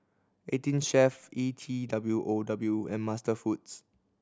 Eighteen Chef E T W O W and MasterFoods